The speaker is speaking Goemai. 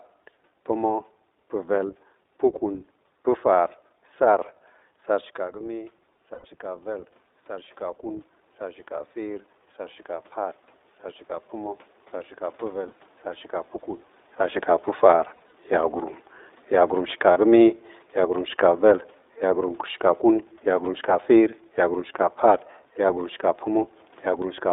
pa̱ma̱, pa̱vel, piƙum, pa̱faar, sar. sar shƙa ga̱me, sar shiƙa vel, sar shiƙa ƙun, sar shiƙa feer, sar shiƙa paat, sar shiƙa pa̱ma̱, sar shiƙa pa̱vel, sar shiƙa puƙun, sar shiƙa pa̱faar, yagurum. yagurum shiƙa ga̱me, yagurum shiƙa vɛ, yagurum shiƙa ƙun, yagurum shiƙa feer, yagurum shiƙa paat, yagurum shiƙa pa̱ma̱, yagurum shiƙa